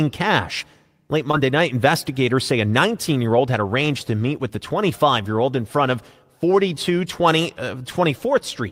in cash. Late Monday night, investigators say a 19 year old had arranged to meet with the 25 year old in front of 4220 uh, 24th Street.